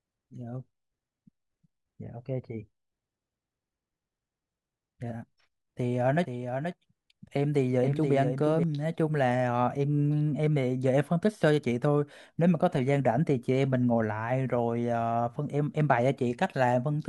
dạ dạ ok dạ, ok chị dạ thì ờ, nói em thì giờ em chuẩn bị ăn cơm nói chung là ờ, em em thì giờ em phân tích sơ cho chị thôi nếu mà có thời gian rảnh thì chị em mình ngồi lại rồi ờ, phân em em bày cho chị cách làm phân